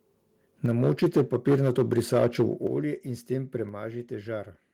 Namočite papirnato brisačo v olje in s tem premažite žar.